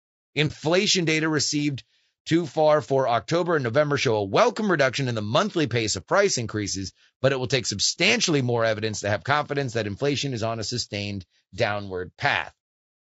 Inflation data received too far for October and November show a welcome reduction in the monthly pace of price increases, but it will take substantially more evidence to have confidence that inflation is on a sustained downward path.